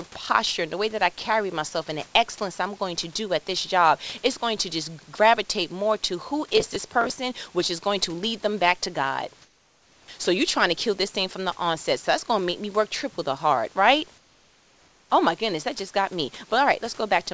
posture and the way that I carry myself and the excellence I'm going to do at this job is going to just gravitate more to who is this person, which is going to lead them back to God. So you're trying to kill this thing from the onset. So that's going to make me work triple the hard, right? Oh my goodness, that just got me. But all right, let's go back to